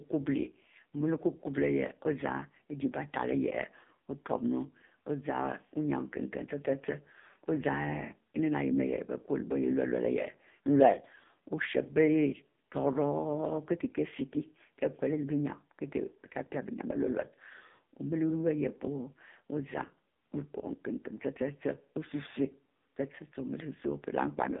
okukuleh omele kukuleh ozan ije bie utele utib mu inime ari nyie ihiel ko leh biebon. nlur ochie ihieh tori kie kieh isekie kie bien yin kie lur lour ozan nkinn-kinne osusuh